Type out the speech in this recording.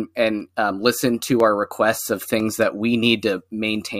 and um, listen to our requests of things that we need to maintain